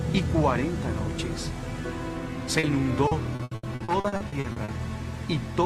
y 40 noches. Se inundó toda la tierra y